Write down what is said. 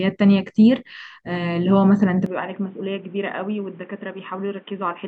كليات تانية كتير آه اللي هو مثلا انت بيبقى عليك مسؤوليه كبيره قوي والدكاتره بيحاولوا يركزوا على الحته